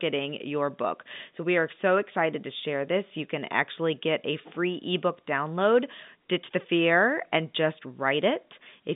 marketing your book. So we are so excited to share this. You can actually get a free ebook download. Ditch the fear and just write it. If